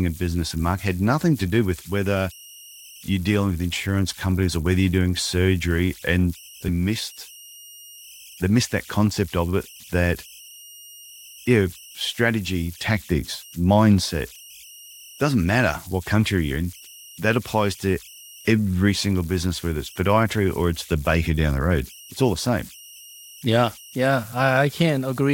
a business and market had nothing to do with whether you're dealing with insurance companies or whether you're doing surgery. And they missed they missed that concept of it that you know, strategy, tactics, mindset doesn't matter what country you're in. That applies to every single business, whether it's podiatry or it's the baker down the road. It's all the same. Yeah, yeah, I, I can't agree